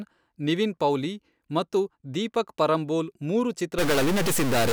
ನಿವಿನ್ ಪೌಲಿ ಮತ್ತು ದೀಪಕ್ ಪರಂಬೋಲ್ ಮೂರು ಚಿತ್ರಗಳಲ್ಲಿ ನಟಿಸಿದ್ದಾರೆ.